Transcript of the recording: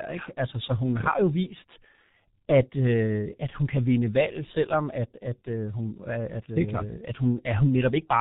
ikke? Altså, så hun ja. har jo vist at, øh, at hun kan vinde valg, selvom at, at, øh, hun, at, øh, at, hun, at hun netop ikke bare